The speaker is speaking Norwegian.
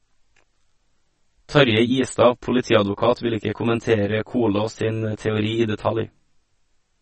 Tarjei Istad, politiadvokat, vil ikke kommentere Kolås sin teori i detalj.